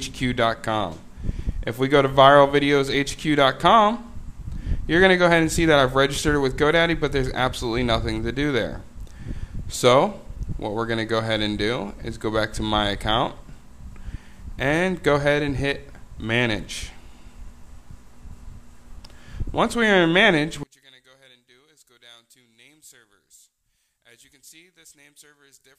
If we go to viralvideoshq.com, you're going to go ahead and see that I've registered it with GoDaddy, but there's absolutely nothing to do there. So what we're going to go ahead and do is go back to my account and go ahead and hit manage. Once we are in manage, what you're going to go ahead and do is go down to name servers. As you can see, this name server is